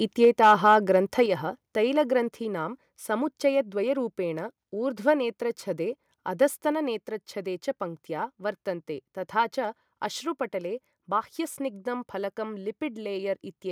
इत्येताः ग्रन्थयः तैलग्रन्थिनां समुच्चयद्वयरूपेण ऊर्ध्वनेत्रछदे अधस्तननेत्रछदे च पङ्क्त्या वर्तन्ते तथा च अश्रुपटले बाह्यस्निग्धं फलकं लिपिड् लेयर्